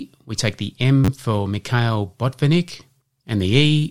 we take the M for Mikhail Botvinnik and the E,